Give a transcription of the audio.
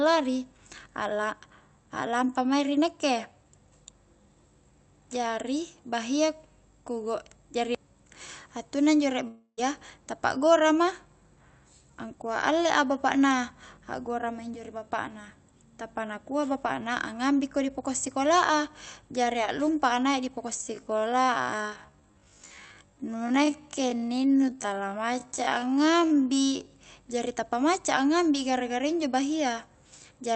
allari a'la-a'lampa mae ri nakke jari bahia ku go jari hatunna injo riek bahia tappa gora ma angkua alle a bapak na a'gora ma injo di bapak na tappa nakua bapakna angngambi ko dipoko' sikola' a jari aklumpa a naik di poko' sikola' a, nu nakke inni nu tala macca a ngambi, jari tappa macca a ngambi gara-gara injo bahia jari